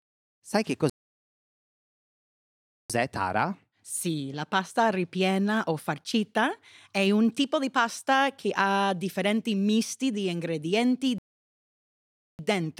Sai che cos'è, Tara? Sì, la pasta ripiena o farcita è un tipo di pasta che ha differenti misti di ingredienti dentro,